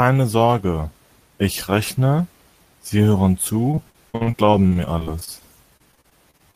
Keine Sorge: Ich rechne, Sie hören zu und glauben mir alles.